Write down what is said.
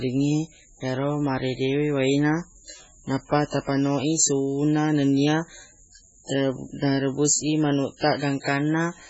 oringnge yaro maredewe wai na nappa ta pano i suhu na nennia te- terebus i manuq taq gangkanna